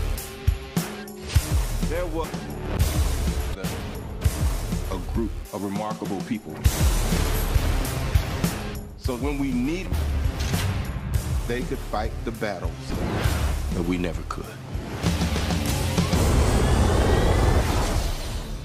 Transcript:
There was to a group of remarkable people. So when we needed they could fight the battles that we never could.